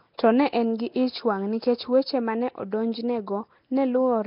to ne en gi ich wang’ nikech weche ma ne odonjnego ne luwore